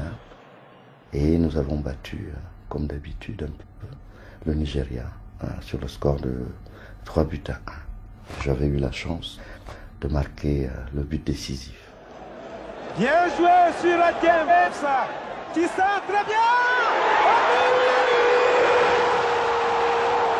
et nous avons battu, euh, comme d'habitude un peu, le Nigeria hein, sur le score de 3 buts à 1. J'avais eu la chance de marquer euh, le but décisif. Bien joué sur la ça. qui très bien ah,